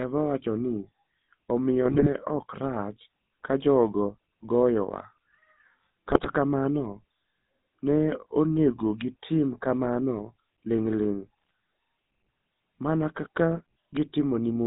Eva wacho ni: "Omiyo, ne ok rach ka jogo goyowa, kata kamano, ne onego gitim kamano ling'ling ', mana kaka gitimo ne